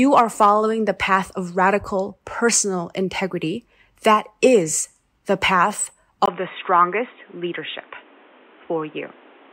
you are following the path of radical personal integrity, that is the path of the strongest leadership for you.